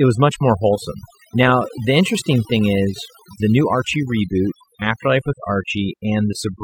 it was much more wholesome. Now the interesting thing is the new Archie reboot, Afterlife with Archie, and the Sabrina